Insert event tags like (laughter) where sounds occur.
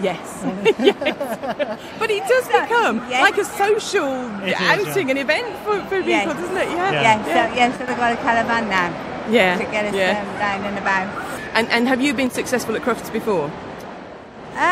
Yes. (laughs) yes. But it does so, become yes. like a social outing, yeah. an event for, for people, yes. doesn't it? Yeah. Yeah. yeah. So, yeah, so they've got a caravan now. Yeah. To get us yeah. Um, down and about. And, and have you been successful at Crufts before?